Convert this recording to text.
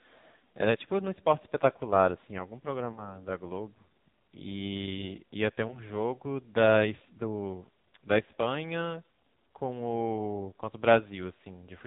Era tipo no Esporte Espetacular, assim, algum programa da Globo. E ia ter um jogo da, es- do, da Espanha com o, contra o Brasil, assim, de